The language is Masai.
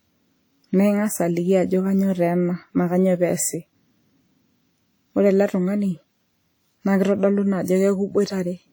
naa ing'as aliki ajo kanyoo taa ena naa kanyoo peesi ore ele tung'ani naa kitodolu naa ajo keeku iboitare